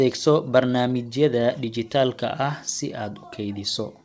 adeegso barnaamijyada dhijitaalka ah si aad u kaydiso.